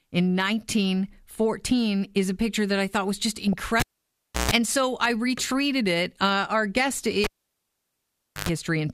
in 1914 is a picture that I thought was just incredible. And so I retweeted it. Uh, our guest he History in